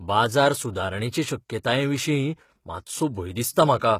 बाजार सुदारणेचे शक्यतायेविशीं मातसो भंय दिसता म्हाका.